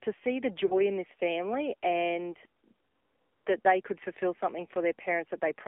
to see the joy in this family and that they could fulfill something for their parents that they